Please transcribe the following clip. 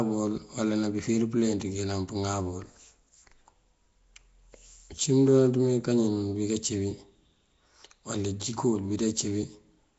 pëŋabol wala nabí fíir pëleenţ këyëlan pëŋabol. Cí mëndoonaţ kañan nul bí kací bí wala jiko wul bí dací bí